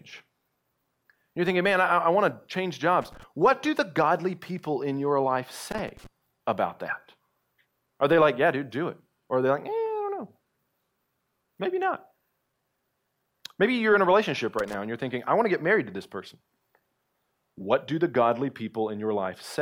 You're thinking, man, I, I want to change jobs. What do the godly people in your life say about that? Are they like, yeah, dude, do it? Or are they like, eh, I don't know. Maybe not. Maybe you're in a relationship right now and you're thinking, I want to get married to this person. What do the godly people in your life